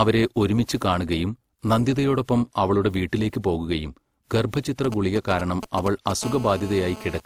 അവരെ ഒരുമിച്ച് കാണുകയും നന്ദിതയോടൊപ്പം അവളുടെ വീട്ടിലേക്ക് പോകുകയും ഗർഭച്ഛിദ്ര ഗുളിക കാരണം അവൾ അസുഖബാധിതയായി